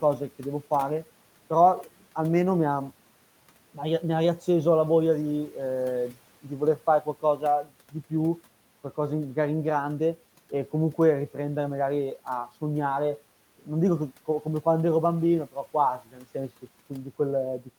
cose che devo fare, però almeno mi ha, mi ha- mi ha riacceso la voglia di, eh, di voler fare qualcosa di più, qualcosa in- magari in grande e comunque riprendere magari a sognare. Non dico che- co- come quando ero bambino, però quasi, cioè, nel senso di, quel- di